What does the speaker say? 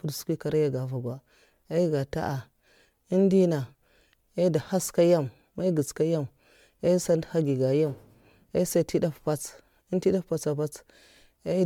nvud skwi karya èh mvuga èiga nta, ntè na nga ai ga mbuɗz ka nyèm aisa ndèha gèiga nyom aisa ntè ndav mpèts n ntè ndav mpèts, èh